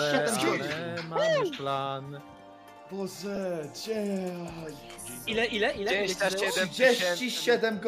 37! Mam plan! Boże, dzień! Ile, ile, ile? 37